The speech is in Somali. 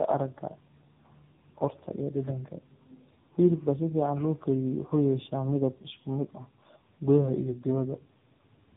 aragga, urta iyo dhadhanka. Hilibka si fiican loo kariyay wuxuu yeeshaa midab isku mid ah gudaha iyo dibadda,